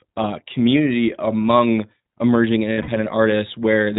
uh, community among emerging and independent artists where they